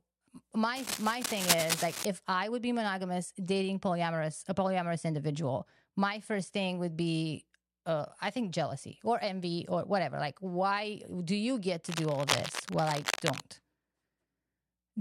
my my thing is like if I would be monogamous dating polyamorous a polyamorous individual, my first thing would be uh, I think jealousy or envy or whatever. Like why do you get to do all of this while I don't?